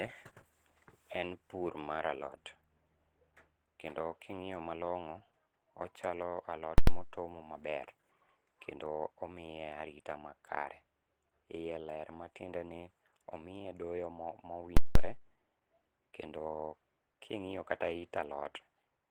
en pur mar alot , kendo king'iyo malong'o ochalo alot motomo maber kendo omiye arita makare, iye ler matiende ni omiye doyo mowinjore kendo king'iyo kata yit alot